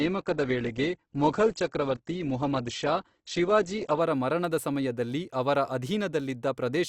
ನೇಮಕದ ವೇಳೆಗೆ, ಮೊಘಲ್ ಚಕ್ರವರ್ತಿ ಮುಹಮ್ಮದ್ ಷಾ, ಶಿವಾಜಿ ಅವರ ಮರಣದ ಸಮಯದಲ್ಲಿ ಅವರ ಅಧೀನದಲ್ಲಿದ್ದ ಪ್ರದೇಶಗಳ